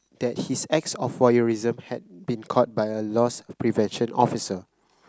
that his acts of voyeurism had been caught by a loss prevention officer